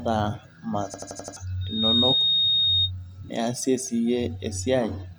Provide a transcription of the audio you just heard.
teniata masaa inonok neasie esiai